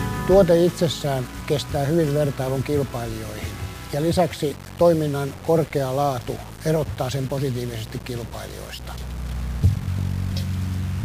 Tuote itsessään kestää hyvin vertailun kilpailijoihin ja lisäksi toiminnan korkea laatu erottaa sen positiivisesti kilpailijoista.